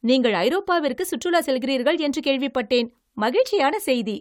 நீங்கள் ஐரோப்பாவிற்கு சுற்றுலா செல்கிறீர்கள் என்று கேள்விப்பட்டேன்! மகிழ்ச்சியான செய்தி!